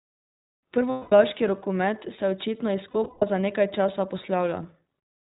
Prvoligaški rokomet se očitno iz Kopra za nekaj časa poslavlja.